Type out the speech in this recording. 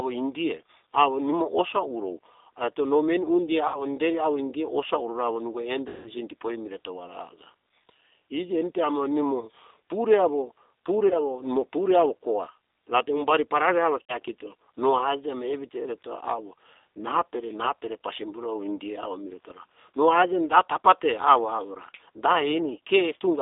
indiea awo nimo osa urou eto no meni undi awo inderi awo indiea osa uro awo ningo endai iji dipori metova ro aja. Iji enite amo nimo pure awo nimo pure awo koa rate humbari parari awo kiae kito no aja amo evito au napere - napere basimuro pasimburo awo indiea metora no aje da tapa te awo awora, da eni ke tunga